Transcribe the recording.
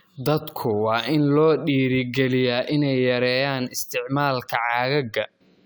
Dadku waa in loo dhiirrigeliyaa inay yareeyaan isticmaalka caagagga.